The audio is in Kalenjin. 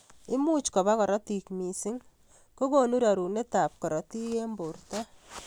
Imuch koba karotik missing kokonu rerunet ab karotik eng borto.